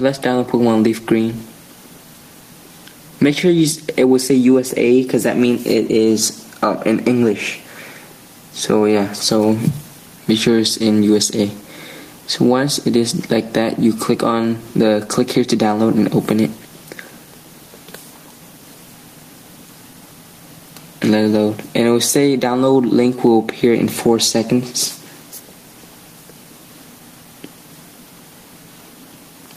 let's download Pokemon Leaf Green. Make sure you it will say USA because that means it is um in English. So yeah, so make sure it's in USA. So once it is like that, you click on the click here to download and open it. And let it load. And it will say download link will appear in 4 seconds.